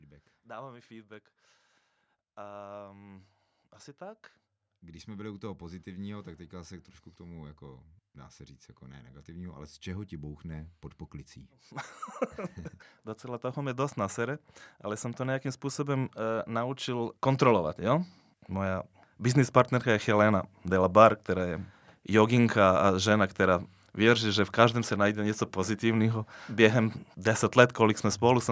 feedback. Dává mi feedback. Um, asi tak když jsme byli u toho pozitivního, tak teďka se trošku k tomu jako dá se říct jako ne negativního, ale z čeho ti bouchne pod poklicí? Docela toho mi dost nasere, ale jsem to nějakým způsobem uh, naučil kontrolovat, jo? Moja business partnerka je Helena bar, která je joginka a žena, která věří, že v každém se najde něco pozitivního. Během deset let, kolik jsme spolu, jsem